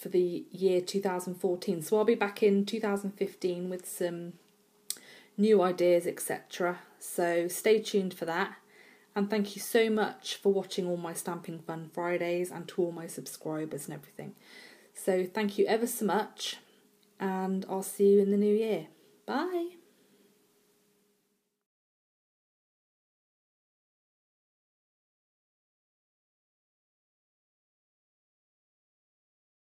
for the year 2014. So I'll be back in 2015 with some new ideas, etc so stay tuned for that. And thank you so much for watching all my Stamping Fun Fridays and to all my subscribers and everything. So thank you ever so much, and I'll see you in the new year. Bye.